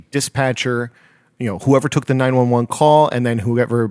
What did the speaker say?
dispatcher, you know, whoever took the 911 call and then whoever